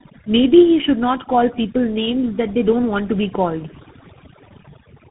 Maybe he should not call people names that they don't want to be called.